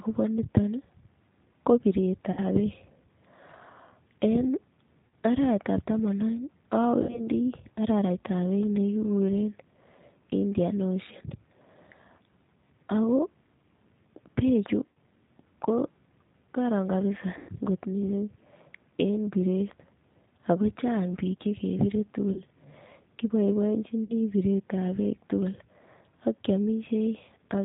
akopo nito kobiretab beek en arawetab taman aeng awendi araraitab beek nekikuren Indian ocean ako bechu kokoron kabisa kot missing en biret ako chang biik chekebire tugul kiboiboenjini biretab beek tugul akiamisiei